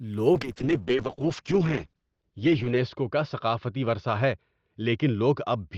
لوگ اتنے بے وقوف کیوں ہیں؟ یہ یونیسکو کا ثقافتی ورثہ ہے لیکن لوگ اب